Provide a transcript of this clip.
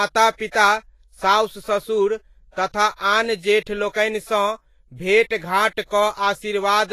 माता पिता, सासु ससुर तथा आन जेठ लोकनिसँ भेँटघाँट कऽ आशीर्वाद